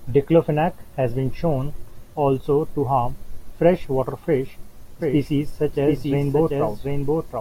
Diclofenac has been shown also to harm freshwater fish species such as rainbow trout.